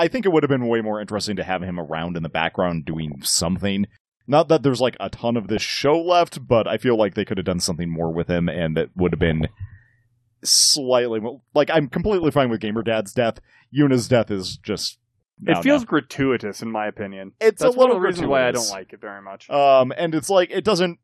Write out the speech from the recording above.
I think it would have been way more interesting to have him around in the background doing something. Not that there's like a ton of this show left, but I feel like they could have done something more with him, and that would have been slightly like I'm completely fine with Gamer Dad's death. Yuna's death is just no, it feels no. gratuitous in my opinion. It's That's a little one reason why I don't like it very much. Um, and it's like it doesn't.